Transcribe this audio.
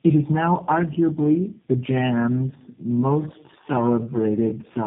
It is now arguably The Jam's most celebrated